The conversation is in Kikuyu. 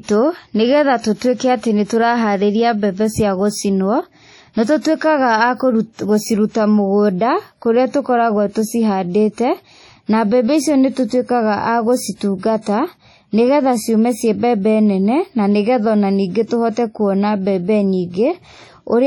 nĩgetha tũtwíke atĩ nĩtũraharĩria mbembe cia gũcinwo, nĩtũtwĩkaga akũru gũciruta mũgũnda, kũrĩa tũkoragwo tũcihandĩte, na mbembe icio nĩt'twĩkaga agũcitungata, nĩgetha ciume ciĩ mbembe nene, nanĩgetha onaningĩ tũhote kuona mbembe nyingĩ, ũrĩa